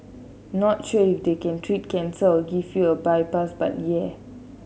not sure if they can treat cancer or give you a bypass but yeah